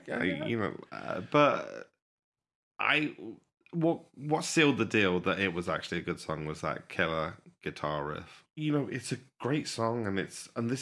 I you know, uh, but I what what sealed the deal that it was actually a good song was that killer guitar riff. You know, it's a great song, and it's and this